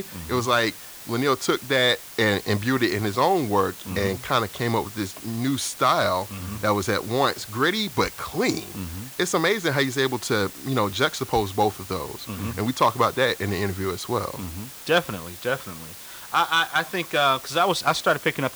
it mm-hmm. was like Leinil took that and imbued it in his own work mm-hmm. and kind of came up with this new style mm-hmm. that was at once gritty but clean. Mm-hmm. It's amazing how he's able to, you know, juxtapose both of those. Mm-hmm. And we talk about that in the interview as well. Mm-hmm. Definitely, definitely. I, I, I think because uh, I was I started picking up